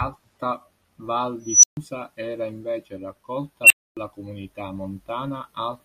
L'alta val di Susa era invece raccolta dalla Comunità montana Alta